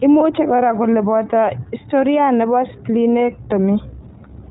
Imuche kora kole boto historia nebo splenectomy